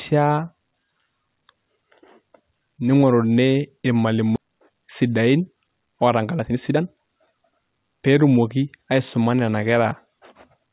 kishiaa ning'oruni irmalimuni sidaain oota nkardasini sidan pee etumoki aisuma nena kera